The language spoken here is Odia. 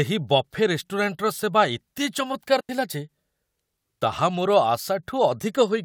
ସେହି ବଫେ ରେଷ୍ଟୁରାଣ୍ଟର ସେବା ଏତେ ଚମତ୍କାର ଥିଲା ଯେ ତାହା ମୋର ଆଶାଠୁ ଅଧିକ